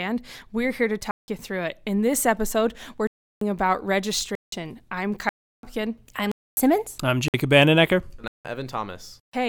We're here to talk you through it. In this episode, we're about registration. I'm Kylie Hopkin. I'm Simmons. I'm Jacob Annenecker. And Evan Thomas. Hey,